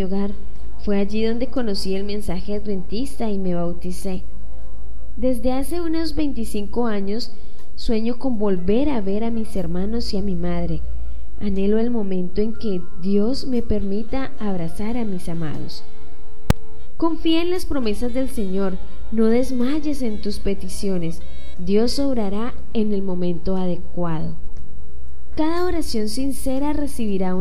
hogar. Fue allí donde conocí el mensaje adventista y me bauticé. Desde hace unos 25 años sueño con volver a ver a mis hermanos y a mi madre. Anhelo el momento en que Dios me permita abrazar a mis amados. Confía en las promesas del Señor, no desmayes en tus peticiones, Dios obrará en el momento adecuado. Cada oración sincera recibirá